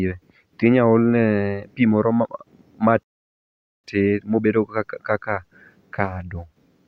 tinya olne pi moro matin mobedogo kaka kado